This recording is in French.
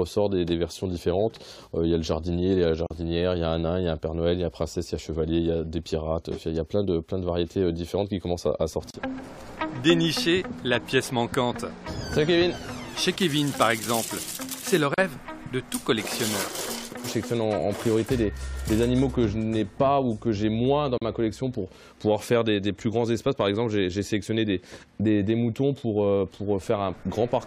ressort des, versions différentes. Euh, il y a le jardinier, il y a la jardinière, il y a un nain, il y a un Père Noël, il y a Princesse, il y a Chevalier, il y a des pirates. Il y a plein de, plein de variétés euh, différentes qui commencent à, sortir. Dénicher la pièce manquante. Kevin Chez Kevin par exemple, c'est le rêve de tout collectionneur sélectionne en, priorité des, animaux que je n'ai pas ou que j'ai moins dans ma collection pour pouvoir faire des, plus grands espaces. Par exemple, j'ai sélectionné des, moutons euh, pour, faire un grand parc